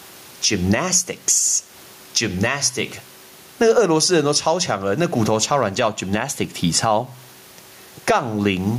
（Gymnastics）、Gymnastic，那个俄罗斯人都超强了，那骨头超软，叫 Gymnastic 体操。杠铃